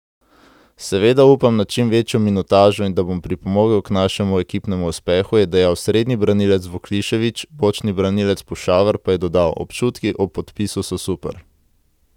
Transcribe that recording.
Seveda upam na čim večjo minutažo in da bom pripomogel k našemu ekipnemu uspehu,' je dejal srednji branilec Vuklišević, bočni branilec Pušaver pa je dodal: 'Občutki ob podpisu so super.